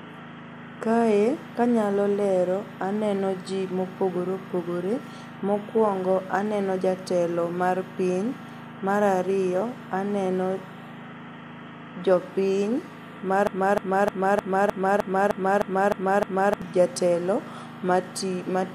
Kae kanyalo lero aneno jii mopogore opogore. Mokuongo aneno jatelo mar piny, mar ariyo aneno jopiny, mar jatelo